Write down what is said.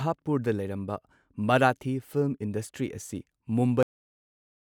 ꯀꯣꯜꯍꯥꯄꯨꯔꯗ ꯂꯩꯔꯝꯕ Marathi film industry ꯑꯁꯤ ꯃꯨꯝꯕꯥꯏ